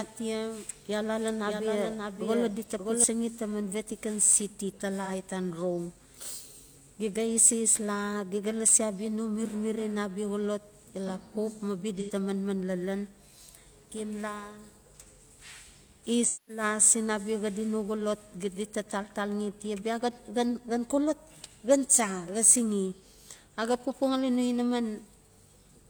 atia, ya la lan abia xolot dita puchaxi taman vetican city, tala itan rome, ge ga eses la ge ga lasi abia no mirmir ina abia xolot ila pope mabi di ta manman lalan. Gem la es la sin abia xadi noxolot di ta taltalxe tia bia xan xan xolot xan cha xasixe axap pupua ngali no inaman